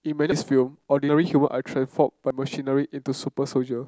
in many these film ordinary human are transformed by machinery into super soldier